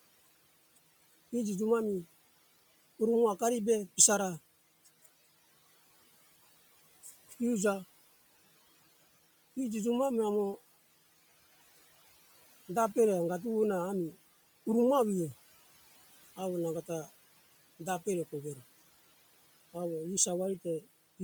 e jujumu ami kurumu akari be pisara iuja e jujumu amo dapera angatu na ami uruma wie awo nangota dape ra kowera awo e sawari te